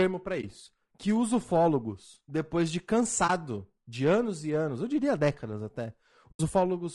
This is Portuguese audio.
termo para isso, que os ufólogos, depois de cansado de anos e anos, eu diria décadas até, os ufólogos